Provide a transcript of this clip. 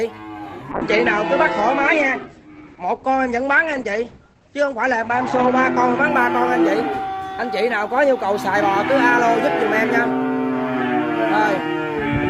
anh chị nào cứ bắt thoải mái nha một con em vẫn bán anh chị chứ không phải là ba em xô ba con bán ba con anh chị anh chị nào có nhu cầu xài bò cứ alo giúp dùm em nha rồi